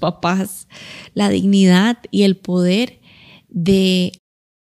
papás la dignidad y el poder de los esfuerzos